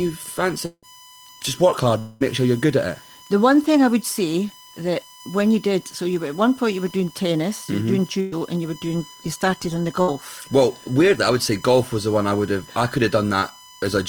you fancy, just work hard make sure you're good at it. The one thing I would say that when you did, so you were, at one point you were doing tennis, you were mm-hmm. doing judo, and you were doing you started on the golf. Well, weird I would say golf was the one I would have I could have done that as a